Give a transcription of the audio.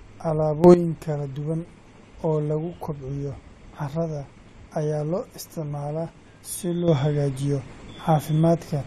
Alaabooyin kala duwan oo lagu kobciyo carrada ayaa loo isticmaalaa si loo hagaajiyo caafimaadka